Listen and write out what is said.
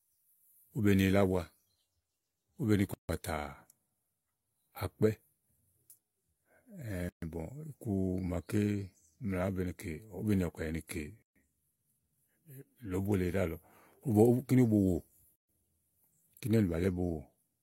ówò be ni yila ábua, òwò be ni kpàtà akpɛ́ hein bɔm iku màaké mla ówó be ni kè ówó be nì ɔkɔyɛ ni kè ìlóbó lèe ɖáàlɔ, i ówó kíni ówó bo wò, kíni ówò nì bàlɛ́ bo wó,